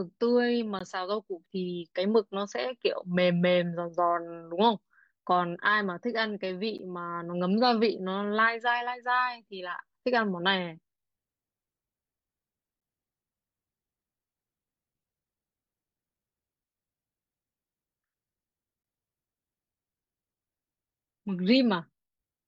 mực tươi mà xào rau củ thì cái mực nó sẽ kiểu mềm mềm giòn giòn đúng không còn ai mà thích ăn cái vị mà nó ngấm gia vị nó lai dai lai dai thì là thích ăn món này, này. mực rim à